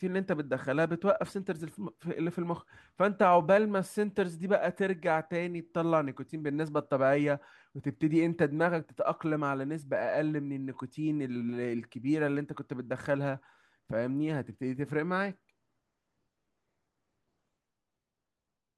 اللي أنت بتدخلها بتوقف سنترز الف- في- اللي في المخ فأنت عقبال ما السنترز دي بقى ترجع تاني تطلع نيكوتين بالنسبة الطبيعية وتبتدي أنت دماغك تتأقلم على نسبة أقل من النيكوتين ال- الكبيرة اللي أنت كنت بتدخلها فاهمني هتبتدي تفرق معاك